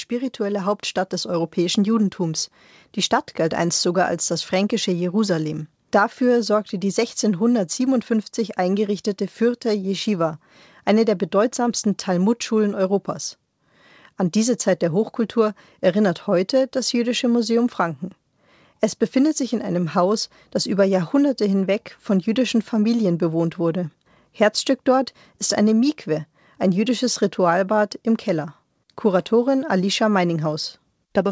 spirituelle Hauptstadt des europäischen Judentums. Die Stadt galt einst sogar als das fränkische Jerusalem. Dafür sorgte die 1657 eingerichtete Fürther Yeshiva, eine der bedeutsamsten Talmudschulen Europas. An diese Zeit der Hochkultur erinnert heute das Jüdische Museum Franken. Es befindet sich in einem Haus, das über Jahrhunderte hinweg von jüdischen Familien bewohnt wurde. Herzstück dort ist eine Mikwe, ein jüdisches Ritualbad im Keller. Kuratorin Alicia Meininghaus. Da